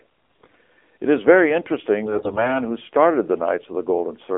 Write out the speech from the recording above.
It is very interesting that the man who started the Knights of the Golden Circle,